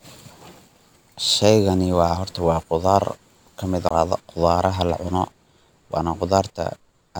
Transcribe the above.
Sheygani wa qudar wana qudar kamid ah qudaraha la cuno wana qudarta